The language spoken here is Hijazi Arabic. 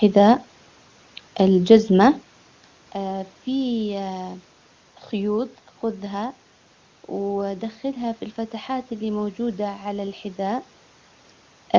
الحذاء الجزمة في خيوط خذها ودخلها في الفتحات اللي موجودة على الحذاء